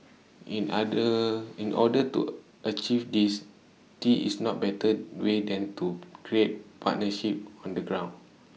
in other in order to achieve this these is no better way than to create partnerships on the ground